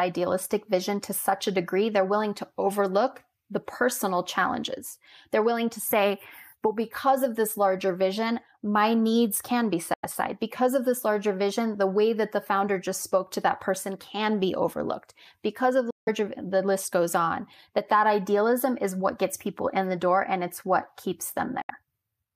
idealistic vision to such a degree, they're willing to overlook the personal challenges. They're willing to say, but because of this larger vision, my needs can be set aside. Because of this larger vision, the way that the founder just spoke to that person can be overlooked. Because of the larger, the list goes on, that that idealism is what gets people in the door and it's what keeps them there.